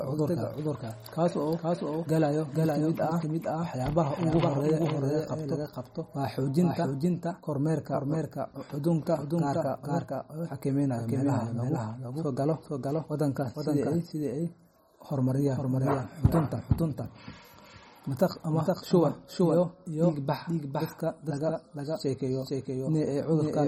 hortagayo in cudurka gudaha u soo galo. Mid ka mid ah waxyaabaha ugu horreeya ee la qabto waa xoojinta kormeerka xuduudaha, gaar ahaan meelaha laga soo galo waddanka sida garoomada diyaaradaha, xuduudaha dhulka iyo dekedaha. Waxaa la sameeyaa baaritaanno caafimaad oo adag oo lagu eegayo calaamadaha cudurka sida qandho, matag, shuban, iyo dhiig bax. Dadka laga shakiyo in ay